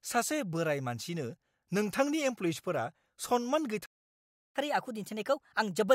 सासे बोराय मानसिनो नोंथांनि एमप्ल'इयिफोरा सनमान गैथारै आखु दिन्थिनायखौ आं